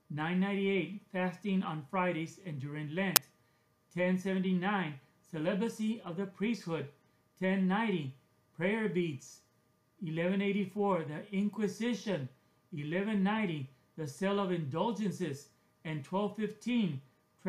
998, fasting on Fridays and during Lent. 1079, celibacy of the priesthood. 1090, prayer beads. 1184, the Inquisition. 1190, the sale of indulgences. And 1215,